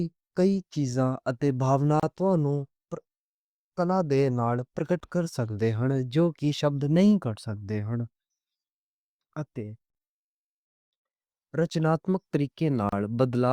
کئی چیزاں اتے بھاوناتما نوں کلا دے نال پرگٹ کر سکدے ہن۔ جو کہ شبد نہیں کر سکدے ہن۔ اتے رچناتمک طریقے نال بدلاؤ